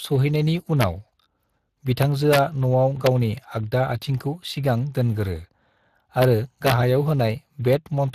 सहैनायनि उनाव, बिथांजोआ न'आव गावनि आगदा आथिंखौ सिगां दोनगोरो आरो गाहायाव होनाय वेद